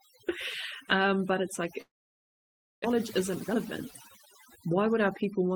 Um, but it's like knowledge isn't relevant, why would our people want